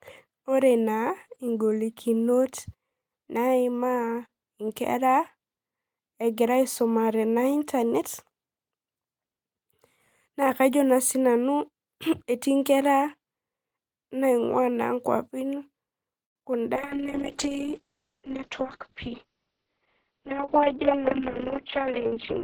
Ore na ngolikinot naimaa nkera egira aisumare ena internet na kajo etii nkera naingua nkeapi kuna kwapi nemetii network pii neaku kajo na nanu challenge